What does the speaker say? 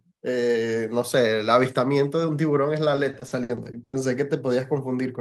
eh, no sé, el avistamiento de un tiburón es la aleta saliendo. Y pensé que te podías confundir con